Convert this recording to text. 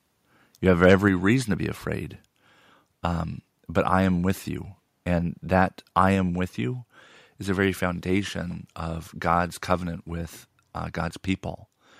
You have every reason to be afraid, um, but I am with you. And that I am with you is the very foundation of God's covenant with uh, God's people.